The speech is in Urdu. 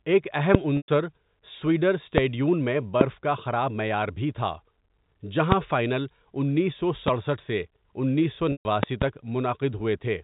ایک اہم عنصر سؤڈرسٹیڈیون میں برف کا خراب معیار بھی تھا، جہاں فائنل انیس سو سٹرسٹھ سے انیس سو نواسی تک منعقد ہوئے تھے۔